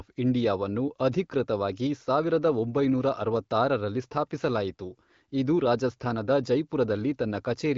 of ಇಂಡಿಯಾವನ್ನು, ಅಧಿಕೃತವಾಗಿ ಸಾವಿರದ ಒಂಬೈನೂರ ಅರವತ್ತಾರರಲ್ಲಿ ಸ್ಥಾಪಿಸಲಾಯಿತು, ಇದು ರಾಜಸ್ಥಾನದ ಜೈಪುರದಲ್ಲಿ ತನ್ನ ಕಚೇರಿಯನ್ನು